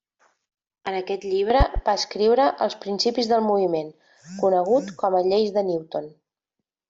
En aquest llibre va escriure els principis del moviment, conegut com a lleis de Newton.